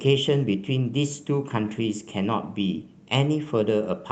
education between these two countries cannot be any further